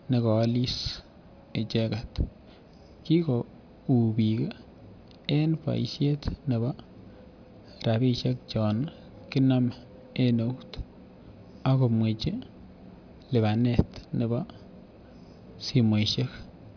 nekoolis icheket. Kikouu biik en boisiet nebo rapisiek chon kinome en eut akomwechi lipanet nebo simoisiek.